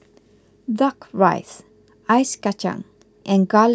Duck Rice Ice Kachang and Garlic